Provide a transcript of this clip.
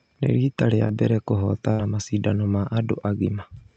Nĩ rita rĩa mbere kũhotana mashidano ma andũ agima